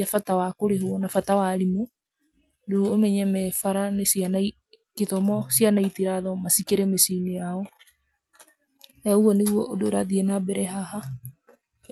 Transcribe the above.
bata wa kũrĩhwo, kana bata wa arimũ, rĩu ũmenye me bara, nĩ ciana i, gĩthomo ciana itirathoma cikĩrĩ mĩciĩ-inĩ yao, noguo nĩguo ũndú ũrĩa ũrathiĩ nambere haha,